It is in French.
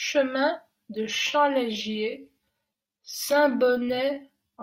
Chemin de Champ Lagier, Saint-Bonnet-en-Champsaur